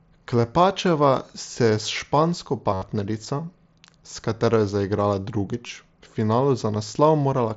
Klepačeva se je s špansko partnerico, s katero je zaigrala drugič, v finalu za naslov morala